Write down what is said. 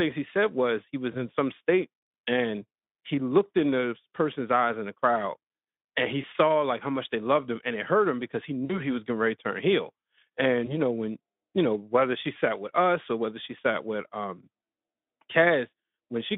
things he said was he was in some state and he looked in the person's eyes in the crowd and he saw like how much they loved him and it hurt him because he knew he was getting ready to turn heel. And know, when you know, whether she sat with us or whether she sat with um Kaz, when she